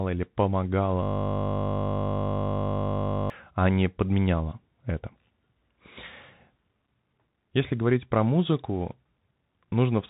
или помогало а не подменяло это. Если говорить про музыку, нужно